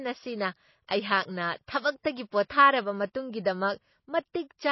ꯑꯁꯤꯅ ꯑꯩꯍꯥꯛꯅ ꯊꯕꯛꯇꯒꯤ ꯄꯣꯊꯥꯔꯕ ꯃꯇꯨꯡꯒꯤꯗꯃꯛ ꯃꯇꯤꯛ